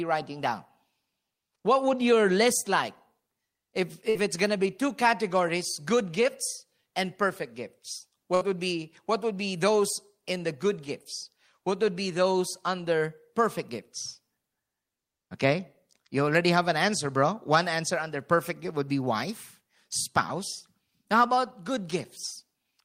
writing down. What would your list like? if, if it's going to be two categories, good gifts and perfect gifts, what would be, what would be those in the good gifts? What would be those under perfect gifts? Okay? You already have an answer, bro. One answer under perfect gift would be wife, spouse. Now, how about good gifts?